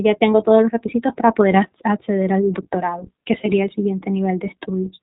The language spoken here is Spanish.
ya tengo todos los requisitos para poder ac- acceder al doctorado, que sería el siguiente nivel de estudios.